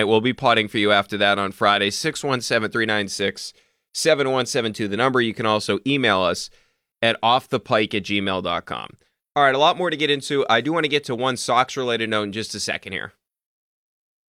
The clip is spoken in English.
we'll be potting for you after that on Friday. 617 396 7172. The number you can also email us at offthepike at gmail.com. All right, a lot more to get into. I do want to get to one Sox related note in just a second here.